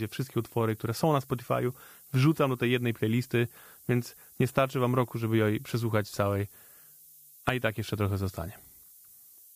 gdzie wszystkie utwory, które są na Spotify'u, wrzucam do tej jednej playlisty, więc nie starczy wam roku, żeby jej przesłuchać całej, a i tak jeszcze trochę zostanie.